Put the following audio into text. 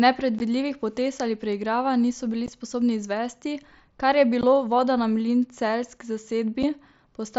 Nepredvidljivih potez ali preigravanj niso bili sposobni izvesti, kar je bilo voda na mlin celjski zasedbi,